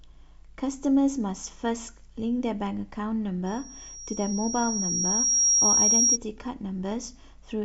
customers must first link their bank account number to their mobile number or Identity Card numbers through